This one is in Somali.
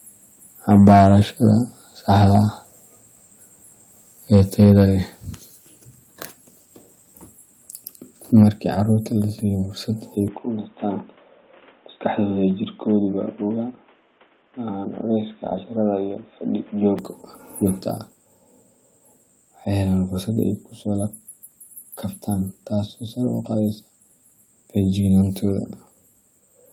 habbarashada saxda ah ee tayada leh. Markii carruurta la siiyo fursad ay ku nastaan oo maskaxdooda iyo jirkooduba uga baxaan culayska casharada iyo fadhi joogto ah, waxay helaan fursad ay ku soo kabtaan, taasoo sare u qaadaysa feejignaantooda,